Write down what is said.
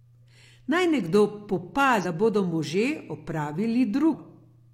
Naj nekdo popazi, da bodo možje opravili drugo.